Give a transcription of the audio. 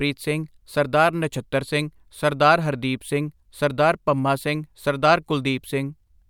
Singh, Sardar Nachhattar Singh, Sardar Hardeep Singh, Sardar Pamma Singh, Sardar Kuldeep Singh